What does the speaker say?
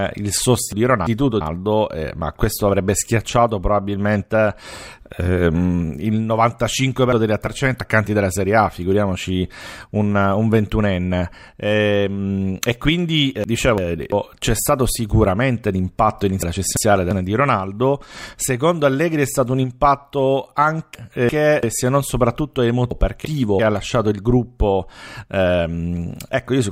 il sostituto di Ronaldo, eh, ma questo avrebbe schiacciato probabilmente ehm, il 95% degli attaccanti della Serie A, figuriamoci un, un 21enne. E, ehm, e quindi, eh, dicevo, c'è stato sicuramente l'impatto iniziale della cessione di Ronaldo. Secondo Allegri è stato un impatto anche, eh, se non soprattutto emotivo, perché ha lasciato il gruppo. Ehm, ecco, io su